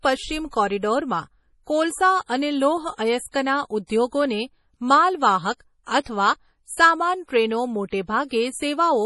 પશ્ચિમ કોરિડોરમાં કોલસા અને લોહ અયસ્કના ઉદ્યોગોને માલવાહક અથવા સામાન ટ્રેનો મોટે ભાગે સેવાઓ